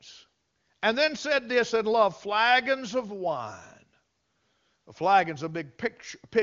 And then said this and love flagons of wine. A flagon's a big picture,